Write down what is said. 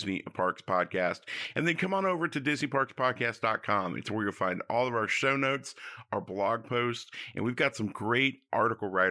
Disney Parks Podcast. And then come on over to DisneyParksPodcast.com. It's where you'll find all of our show notes, our blog posts, and we've got some great article writers